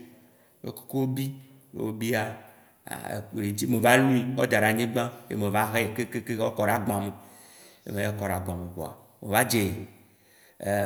Wo kem bi, wo bia tse meva lui kɔ da ɖe anigbã, ye me va hɛ kekekem kɔ kɔ ɖe agbã me. Me hɛ kɔ ɖe agbã me kpoa, me va dze